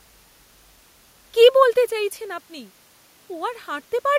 কি বলতে চাইছেন আপনি? ও আর হাঁটতে পারবে